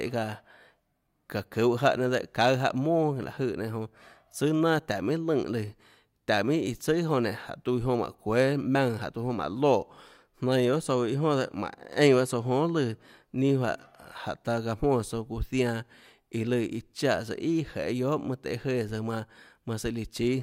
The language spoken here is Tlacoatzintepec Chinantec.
çaã çáå çuhå jáhã nénâ dehâ çaùâ jáhã monà láhå jøè nenã jonã tsùà nanà taùå minhà lønè lùã taùå minhà iã tsùà jonã nénå jáhå tiuã iã jonã mánhå çuéâ jmaùnã jánhå tiuã iã jonã mánhå loè jnainã guiohà tsouã iâ jonà dehâ eínã bahâ tsouã jonã guiohà lùã ninâ juáhã jánhå taã çaã jmónã tsouã çuuã zianã iã lùã chaè tsøã íã jeê guiohà mønâ tøhê jéã tsøã manã manãsøã líã chíâ